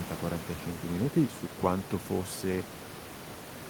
40-45 minuti, su quanto fosse